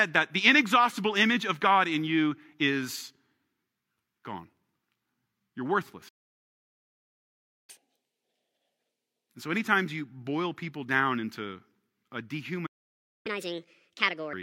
that the inexhaustible image of God in you is gone. You're worthless. And so, anytime you boil people down into a dehumanizing category,